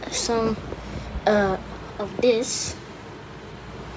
some uh, of this.